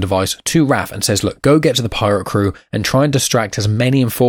device to Raf and says, look, go get to the pirate crew and try and distract as many enforcer